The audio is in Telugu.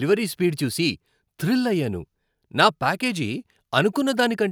డెలివరీ స్పీడ్ చూసి థ్రిల్ అయ్యాను. నా ప్యాకేజీ అనుకున్న దానికంటే